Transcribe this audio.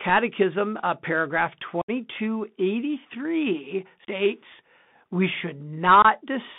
Catechism, uh, paragraph 2283, states we should not